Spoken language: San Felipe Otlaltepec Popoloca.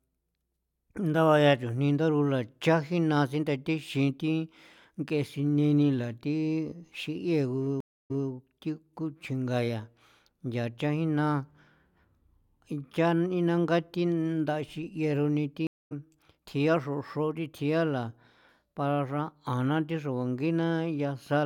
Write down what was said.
ntha chujni ndanduranla cha juina sinthathe thixin thi ngee thi sine ni ngain thi xinyeegu thi kuchjin ngayaa yaa chja jina icha ni nangaa thjiaro xro thi thjiala paraxran nthiathi xrongina ngain yasala